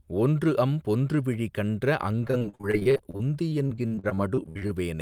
ஒன்றஅம் பொன்றுவிழி கன்றஅங் கங்குழைய உந்தியென் கின்றமடு ...... விழுவேனை